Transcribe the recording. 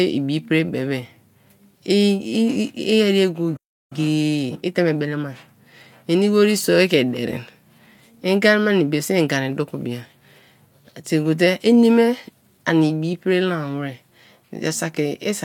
ibi prim bebe i ere-ye go-go-e i teme bele ma; eni woriso ike dere; i gbanima na i bi-e so i gani doku bia tie gote ene me ani bu prila-wer; jaa saki i